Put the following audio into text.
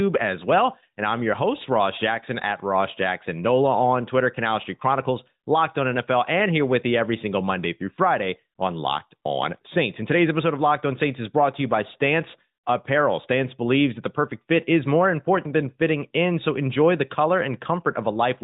as well. And I'm your host, Ross Jackson at Ross Jackson Nola on Twitter, Canal Street Chronicles, Locked On NFL, and here with you every single Monday through Friday on Locked On Saints. And today's episode of Locked On Saints is brought to you by Stance apparel. Stance believes that the perfect fit is more important than fitting in, so enjoy the color and comfort of a life